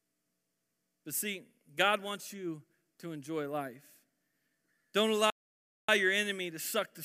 But see, God wants you to enjoy life. Don't allow your enemy to suck the